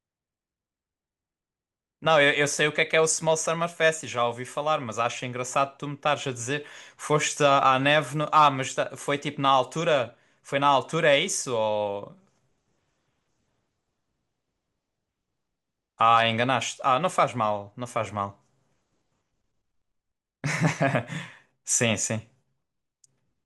Não, eu, eu sei o que é que é o Small Summer Fest, e já ouvi falar, mas acho engraçado tu me estares a dizer foste à, à neve no... Ah, mas ta- foi tipo na altura? Foi na altura, é isso? Ou... Ah, enganaste. Ah, não faz mal, não faz mal. Sim, sim.